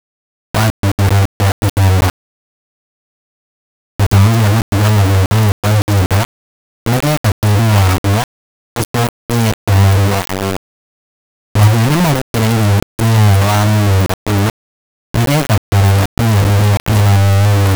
watigirwo kwa ihinda. Gĩtũmi kĩa gũtiga mũgũnda ũyũ kwa ihinda, nĩgetha tĩri waguo, ũcokie ũnoru waguo. Mahiũ nĩmarekereirio thinĩ wa mũgũnda ũyũ, nĩgetha kũrĩa ria rĩrĩa rĩ mũgũndainĩ